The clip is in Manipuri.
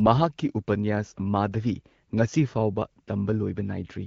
ꯃꯍꯥꯛꯀꯤ ꯎꯄꯅ꯭ꯌꯥꯁ ꯃꯥꯙꯕꯤ ꯉꯁꯤꯐꯥꯎꯕ ꯇꯝꯕ ꯂꯣꯏꯕ ꯅꯥꯏꯗ꯭ꯔꯤ꯫